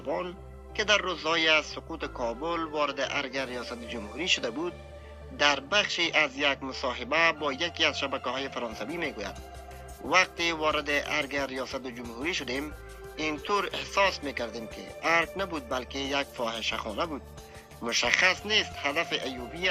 طالبان که در روزهای از سقوط کابل وارد ارگ ریاست جمهوری شده بود در بخشی از یک مصاحبه با یکی از شبکه های فرانسوی میگوید وقتی وارد ارگ ریاست جمهوری شدیم اینطور احساس میکردیم که ارگ نبود بلکه یک فاحش بود مشخص نیست هدف ایوبی